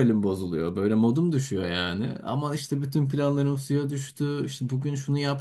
moralim bozuluyor. Böyle modum düşüyor yani. Ama işte bütün planlarım suya düştü. İşte bugün şunu